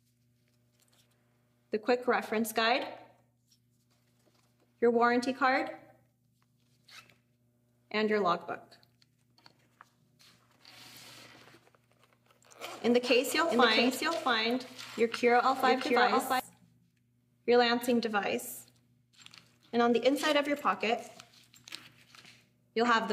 the quick reference guide, your warranty card, and your logbook. In the case, you'll find your Curo L5 device, your lancing device, and on the inside of your pocket, you'll have the